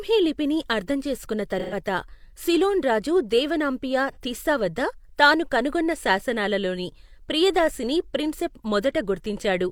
లిపిని అర్థం చేసుకున్న తరువాత, సిలోన్ రాజు దేవనాంపియా తిస్సా వద్ద తాను కనుగొన్న శాసనాలలోని ప్రియదాసిని ప్రిన్సెప్ మొదట గుర్తించాడు.